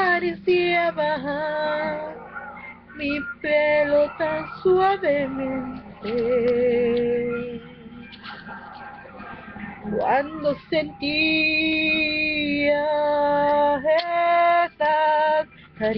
acariciaba mi pelo tan suavemente cuando sentía esas